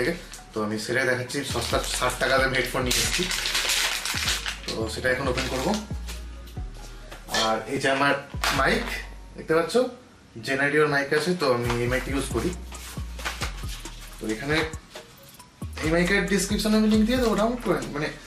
থেকে তো আমি সেটাই দেখাচ্ছি সস্তা ষাট টাকা দাম হেডফোন নিয়ে এসেছি তো সেটা এখন ওপেন করব আর এই যে আমার মাইক দেখতে পাচ্ছ জেনারিওর মাইক আছে তো আমি এই মাইকটি ইউজ করি তো এখানে এই মাইকের ডিসক্রিপশনে আমি লিঙ্ক দিয়ে দেবো ডাউনলোড করে মানে